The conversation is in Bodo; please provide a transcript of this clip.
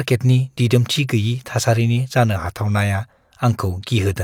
मार्केटनि दिदोमथि-गोयि थासारिनि जानो हाथावनाया आंखौ गिहोदों।